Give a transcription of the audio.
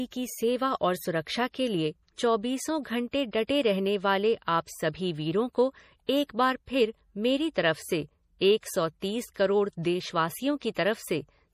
की सेवा और सुरक्षा के लिए चौबीसो घंटे डटे रहने वाले आप सभी वीरों को एक बार फिर मेरी तरफ से, एक सौ तीस करोड़ देशवासियों की तरफ से,